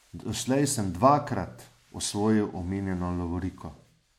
Doslej sem dvakrat osvojil omenjeno lovoriko.